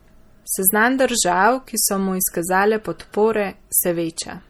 Seznam držav, ki so mu izkazale podpore, se veča.